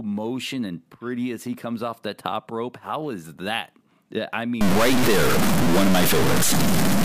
motion and pretty as he comes off the top rope. How is that? I mean, right there, one of my favorites.